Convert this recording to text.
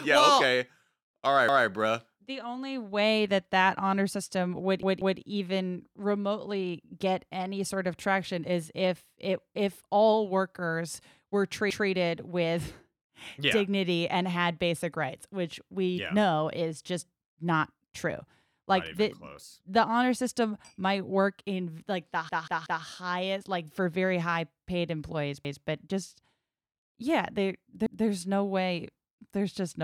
Well, okay. All right, bruh the only way that that honor system would even remotely get any sort of traction is if it if all workers were treated with yeah. dignity and had basic rights, which we yeah. know is just not true. Like the close. the honor system might work in like the highest, like for very high paid employees, but just yeah, there there's no way there's just no